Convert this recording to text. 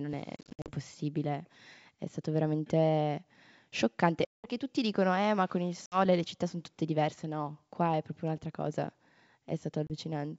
non è, non è possibile, è stato veramente scioccante, perché tutti dicono eh ma con il sole le città sono tutte diverse, no, qua è proprio un'altra cosa, è stato allucinante,